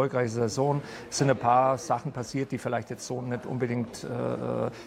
erfolgreiche Saison. Es sind ein paar Sachen passiert, die vielleicht jetzt so nicht unbedingt äh, äh